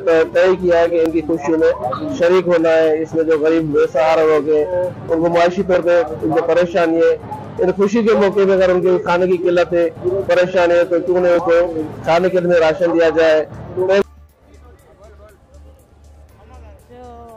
तो तय किया कि इनकी खुशी में शरीक होना है इसमें जो गरीब बेसहारा लोग हैं उनको माशी तौर पर उनको परेशानी है इन खुशी के मौके पर अगर उनके खाने की किल्लत है परेशानी है तो क्यों नहीं उसको खाने के लिए राशन दिया जाए